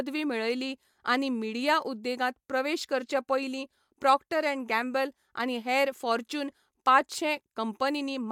पदवी मेळयली आनी मिडिया उद्देगांत प्रवेश करचे पयलीं प्रॉक्टर अँड गॅम्बल आनी हेर फॉर्च्यून पांचशें कंपनींनी